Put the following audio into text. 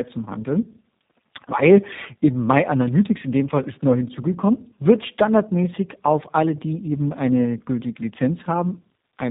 zum Handeln weil eben My Analytics in dem Fall ist neu hinzugekommen, wird standardmäßig auf alle, die eben eine gültige Lizenz haben,